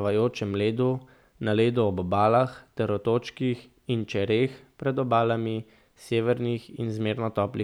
plavajočem ledu, na ledu ob obalah ter otočkih in čereh pred obalami severnih in zmerno toplih